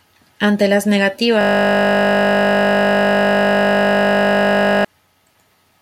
Ante las negativas,